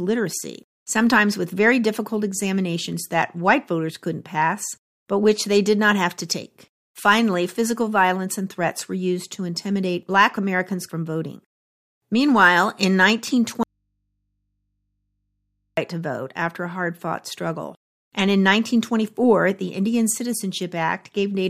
literacy, sometimes with very difficult examinations that white voters couldn't pass, but which they did not have to take. Finally, physical violence and threats were used to intimidate black Americans from voting. Meanwhile, in 1920, right to vote after a hard fought struggle. And in 1924, the Indian Citizenship Act gave Native